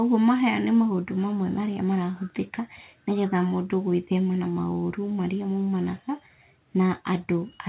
Kwoguo maya nĩ maũndũ mamwe marĩa marahũthĩka nĩgetha mũndũ gwĩthema na maũru marĩa maumanaga na andũ